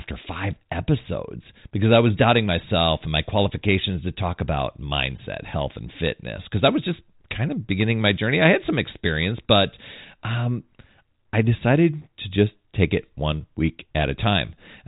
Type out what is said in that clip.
after five episodes because I was doubting myself and my qualifications to talk about mindset, health, and fitness because I was just kind of beginning my journey. I had some experience, but um, I decided to just take it one week at a time.